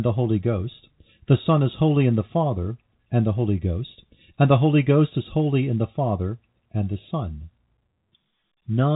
the Holy Ghost, the Son is holy in the Father and the Holy Ghost, and the Holy Ghost is holy in the Father and the Son. None